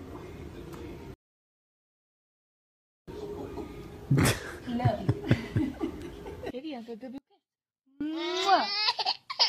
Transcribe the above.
Love you. Daddy, Uncle give you Mwah.